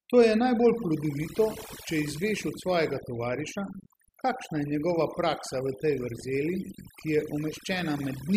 To je najbolj plodovito, če izveš od svojega tovariša, kakšna je njegova praksa v tej vrzeli, ki je umeščena med